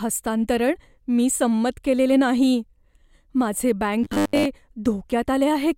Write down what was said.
हस्तांतरण मी संमत केलेले नाही. माझे बँक खाते धोक्यात आले आहे